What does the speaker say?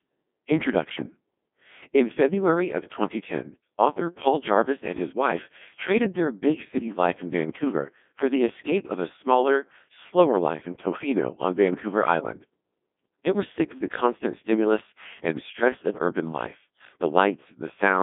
Introduction In February of 2010, author Paul Jarvis and his wife traded their big city life in Vancouver for the escape of a smaller, slower life in Tofino on Vancouver Island. They were sick of the constant stimulus and stress of urban life the lights, the sounds,